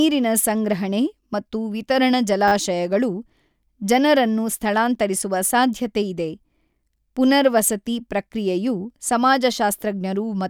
ನೀರಿನ ಸಂಗ್ರಹಣೆ ಮತ್ತು ವಿತರಣ ಜಲಾಶಯಗಳು ಜನರನ್ನು ಸ್ಥಳಾಂತರಿಸುವ ಸಾಧ್ಯತೆಯಿದೆ-ಪುನರ್ವಸತಿ ಪ್ರಕ್ರಿಯೆಯು ಸಮಾಜಶಾಸ್ತ್ರಜ್ಞರು